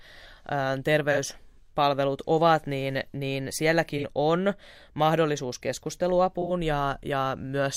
terveys palvelut ovat, niin, niin sielläkin on mahdollisuus keskusteluapuun ja, ja myös